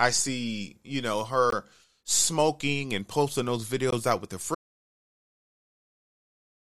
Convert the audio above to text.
I see, you know, her smoking and posting those videos out with her friends.